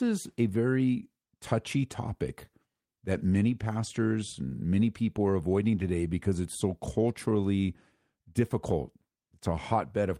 is a very touchy topic that many pastors and many people are avoiding today because it's so culturally difficult. It's a hotbed of